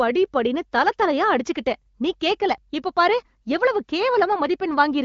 படி படின்னு தல தலையா அடிச்சிகிட்டேன் . நீ கேக்கல. இப்போ பாரு, எவ்வளவு கேவலமா மதிப்பெண் வாங்கி